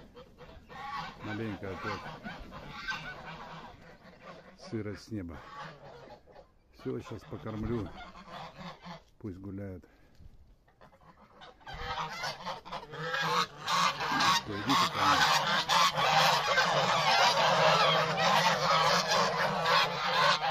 Маленько опять. Сырость с неба. Все, сейчас покормлю. Пусть гуляют что идите ко мне.